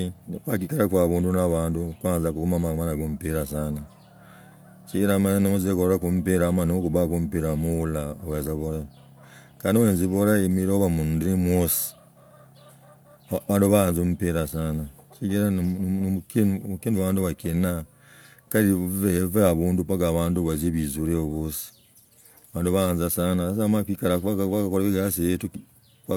mala nzikolaki abundu na abandu kuanza kuroma omangano ko muere sana sichira omala notzizala kulolako mpira nomba nakubako mpira noula abe tza bulahi kandi noenzi burahimulrobo mundii mwisi walaba tza mupira sana shikiraa no mukeni omukenu ne abandu bakinoa kali bubaa abundu mpaka abandu balzie baichuroho bosi baho boyanza sana sasa wamala kuikaa kwakogola egasi yetu